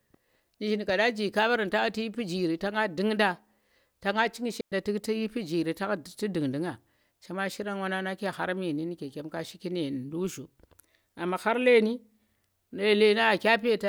nu̱zhin kaaɗa nji kaa mɓorang tu̱ yi mpu̱njiri ta nga ndu̱ngada to nga ching shenda tu̱ yi mpu̱njiri tu̱ ndu̱ngnɗu̱ nga chema shirang wanang nake khar meeni nu̱ ke chem ka shiki nu̱ yen nɗu̱k zhu̱ amma khar leeni nu̱ leeni aa kya mpeta